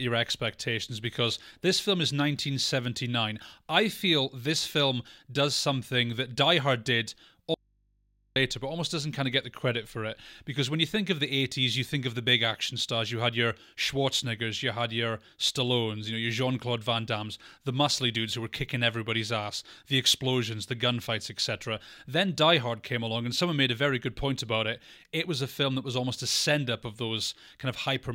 your expectations because this film is 1979. I feel this film does something that Die Hard did almost later, but almost doesn't kind of get the credit for it. Because when you think of the 80s, you think of the big action stars. You had your Schwarzeneggers, you had your Stallones, you know, your Jean Claude Van Damme's, the muscly dudes who were kicking everybody's ass, the explosions, the gunfights, etc. Then Die Hard came along, and someone made a very good point about it. It was a film that was almost a send up of those kind of hyper